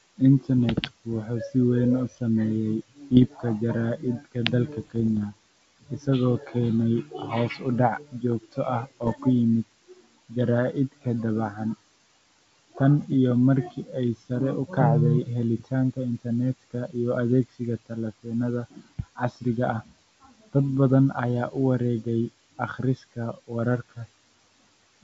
Internetku wuxuu si weyn u saameeyay iibka jaraa’idka dalka Kenya, isagoo keenay hoos u dhac joogto ah oo ku yimid jaraa’idka daabacan. Tan iyo markii ay sare u kacday helitaanka internetka iyo adeegsiga taleefannada casriga ah, dad badan ayaa u wareegay akhriska wararka